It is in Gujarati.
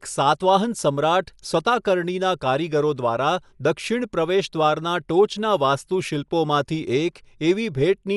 સાતવાહન સમ્રાટ સતાકર્ણીના કારીગરો દ્વારા દક્ષિણ પ્રવેશદ્વારના ટોચના વાસ્તુશિલ્પોમાંથી એક એવી ભેટની